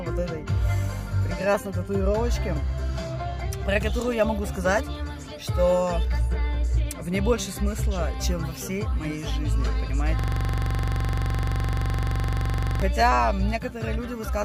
вот этой прекрасной татуировочки, про которую я могу сказать, что в ней больше смысла, чем во всей моей жизни, понимаете? хотя некоторые люди высказывали,